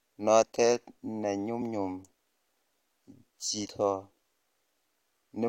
notet ne nyumnyum chito